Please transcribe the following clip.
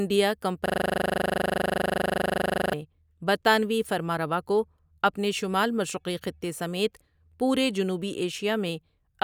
India company نے برطانوی فرمان روا کو اپنے شمال مشرقی خطے سمیت پورے جنوبی ایشیا میں